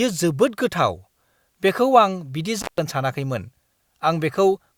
बेयो जोबोद गोथाव, बेखौ आं बिदि जागोन सानाखैमोन। आं बेखौ